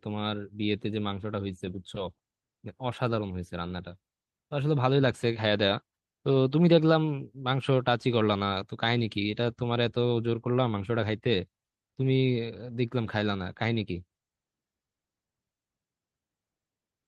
তোমার বিয়েতে যে মাংসটা হয়েছে বুঝছো অসাধারণ হয়েছে রান্নাটা তো আসলে ভালোই লাগছে খাইয়া দেয়া তো তুমি দেখলাম মাংস টাচই করলা না তো কাহিনী কি এটা তোমার এত জোর করলাম মাংসটা খাইতে তুমি আহ, দেখলাম খাইলা না কাহিনী কি